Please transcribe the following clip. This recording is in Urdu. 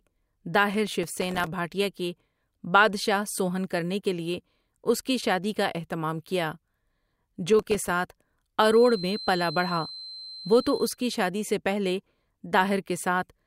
داہر شوسینا بھاٹیا کے بادشاہ سوہن کرنے کے لیے اس کی شادی کا اہتمام کیا جو کے ساتھ اروڑ میں پلا بڑھا وہ تو اس کی شادی سے پہلے داہر کے ساتھ،